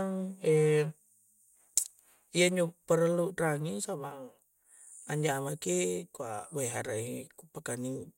e' iya injo' parlu' ra'ngi' samang anjamaki kua' weh a'ra'i